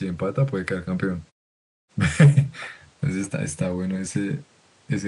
empata puede quedar campeón. Entonces está, está bueno ese, ese